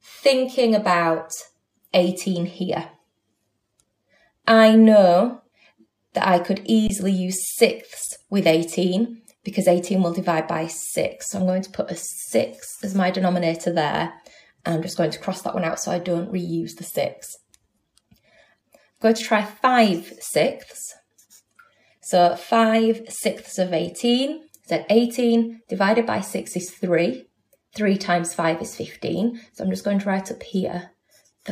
thinking about 18 here. I know that I could easily use sixths with 18 because 18 will divide by 6. So I'm going to put a 6 as my denominator there. I'm just going to cross that one out so I don't reuse the 6. I'm going to try 5 sixths. So 5 sixths of 18, so 18 divided by 6 is 3. 3 times 5 is 15. So I'm just going to write up here